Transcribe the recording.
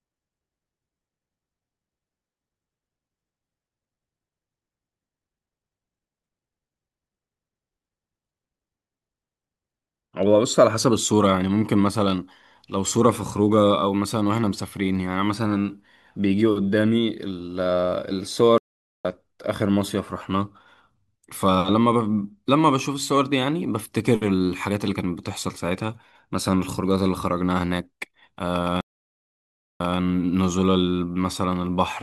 هو بص على حسب الصوره يعني ممكن مثلا لو صوره في خروجه او مثلا واحنا مسافرين يعني مثلا بيجي قدامي ال... الصور بتاعت اخر مصيف رحناه فلما ب... لما بشوف الصور دي يعني بفتكر الحاجات اللي كانت بتحصل ساعتها مثلا الخروجات اللي خرجناها هناك آه نزول ال- مثلا البحر